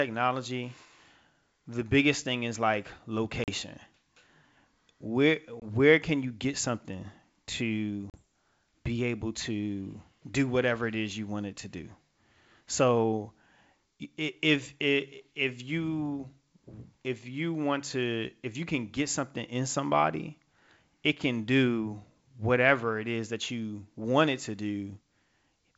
technology the biggest thing is like location. Where where can you get something to be able to do whatever it is you want it to do? So if if you if you want to if you can get something in somebody, it can do whatever it is that you want it to do